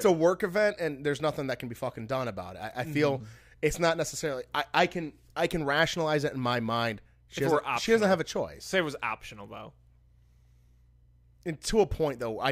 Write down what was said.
a work event, and there's nothing that can be fucking done about it. I, I feel mm. it's not necessarily. I, I can I can rationalize it in my mind. She, doesn't, she doesn't have a choice. Say it was optional though and to a point though, I